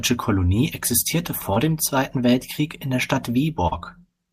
Kolonie existierte vor dem Zweiten Weltkrieg in der Stadt Wiborg.